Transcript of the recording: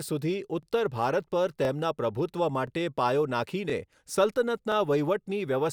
સુધી ઉત્તર ભારત પર તેના પ્રભુત્વ માટે પાયો નાંખીને સલ્તનતના વહીવટની વ્યવસ્થા